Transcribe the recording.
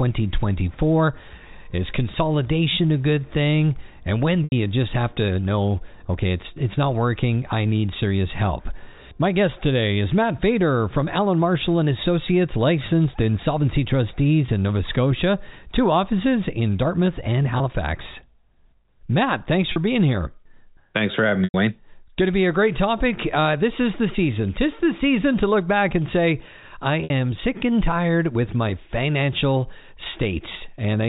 2024. Is consolidation a good thing? And when you just have to know, okay, it's it's not working, I need serious help? My guest today is Matt Fader from Allan Marshall and Associates, licensed insolvency trustees in Nova Scotia, two offices in Dartmouth and Halifax. Matt, thanks for being here. Thanks for having me, Wayne. Going to be a great topic. Uh, this is the season. Tis the season to look back and say, I am sick and tired with my financial state and I